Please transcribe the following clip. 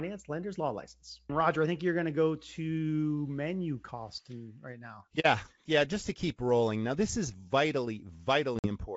finance lender's law license. Roger, I think you're going to go to menu costing right now. Yeah. Yeah. Just to keep rolling. Now, this is vitally, vitally important